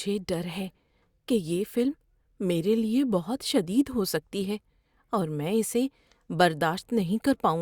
ڈر ہے کہ یہ فلم میرے لیے بہت شدید ہو سکتی ہے اور میں اسے برداشت نہیں کر پاؤں